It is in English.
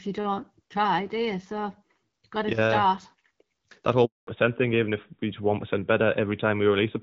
you don't try, do you? So you've got to yeah. start. That whole percent thing, even if we one percent better every time we release a